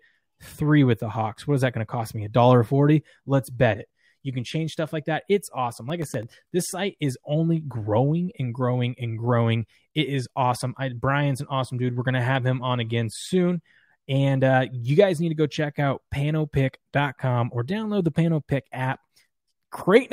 three with the Hawks. What is that going to cost me? A dollar forty? Let's bet it. You can change stuff like that. It's awesome. Like I said, this site is only growing and growing and growing. It is awesome. I, Brian's an awesome dude. We're going to have him on again soon. And uh, you guys need to go check out panopick.com or download the panopick app, create an